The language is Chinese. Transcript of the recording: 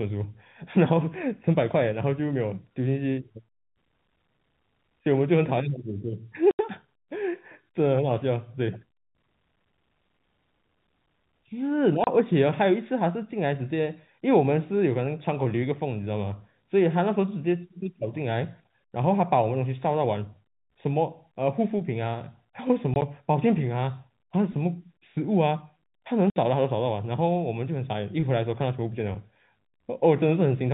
本书，然后成百块，然后就没有丢进去，所以我们就很讨厌那本书，真的很好笑，对。是，然后而且哦还有一次，他是进来直接，因为我们是有可能窗口留一个缝，你知道吗？所以他那时候就直接就是跑进来，然后他把我们东西烧到完，什么呃护肤品啊，还有什么保健品啊，还有什么食物啊，他能扫的他都扫到完，然后我们就很傻眼，一回来的时候看到全部不见了，哦，哦真的是很心